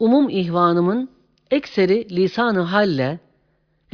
umum ihvanımın ekseri lisanı halle